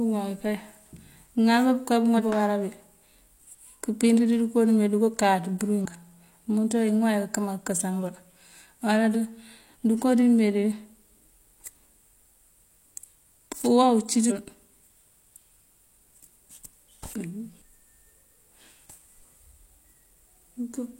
bёŋooy, mёёηalёba pёka bёŋooy baawarabi, kёёpinţёri di dukorí meenţí doká káaţ bёruwí Umёnţёwí kёme mёёŋooy kёkёsan bul mak. Ndёnko dimedi ύwow ciţёrёl ma.